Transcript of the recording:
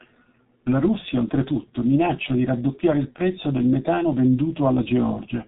La Russia oltretutto minaccia di raddoppiare il prezzo del metano venduto alla Georgia.